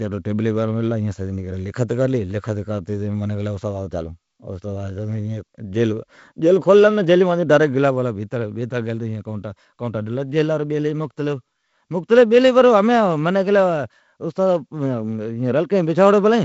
ٹیبلیم میللین، اوین لکھت پتی کرتین کہ استاد ھمین چال۔ منین ناکھلامین ڈاریکناگلا بولابھیتر جیلیم، کئوٹا ڈیتین، جیلر بیلی ھی مختلف بھیتر۔ ھمین استاد بھیتر رلکین بچھائوڑی پلین ھی،